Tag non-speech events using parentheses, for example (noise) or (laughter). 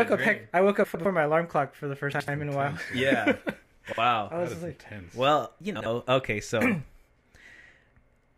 woke up. Heck, I woke up before my alarm clock for the first time in a while. yeah. (laughs) Wow. I was like, intense. Well, you know, okay, so (clears throat)